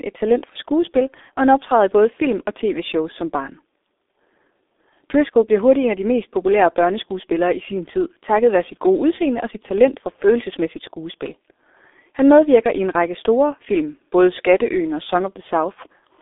et talent for skuespil, og han optræder i både film og tv-shows som barn. Driscoll bliver hurtigt en af de mest populære børneskuespillere i sin tid, takket være sit gode udseende og sit talent for følelsesmæssigt skuespil. Han medvirker i en række store film, både Skatteøen og Song of the South,